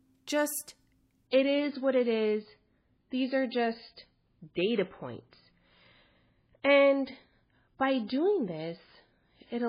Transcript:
just it is what it is. These are just data points. And by doing this, it